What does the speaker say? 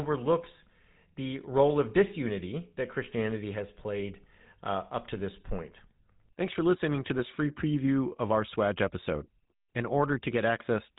overlooks the role of disunity that Christianity has played uh, up to this point. Thanks for listening to this free preview of our SWAJ episode. In order to get access